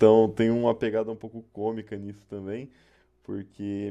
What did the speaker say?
Então, tem uma pegada um pouco cômica nisso também, porque me